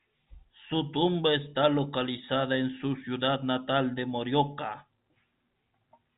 Su tumba está localizada en su ciudad natal de Morioka.